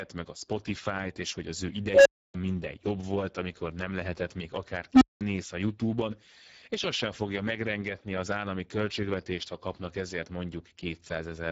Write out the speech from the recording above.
meg a Spotify-t, és hogy az ő idejükben minden jobb volt, amikor nem lehetett még akárki zenész a YouTube-on, és az sem fogja megrengetni az állami költségvetést, ha kapnak ezért mondjuk 200 ezer